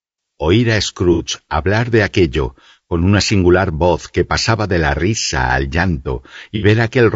Oír a Scrooge hablar de aquello con una singular voz que pasaba de la risa al llanto, y ver aquel